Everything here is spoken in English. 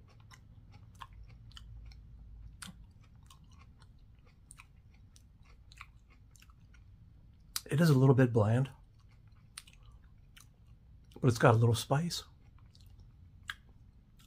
It is a little bit bland, but it's got a little spice.